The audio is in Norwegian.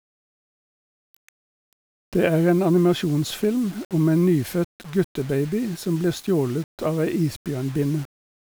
Det er en animasjonsfilm om en nyfødt guttebaby som blir stjålet av ei isbjørnbinne.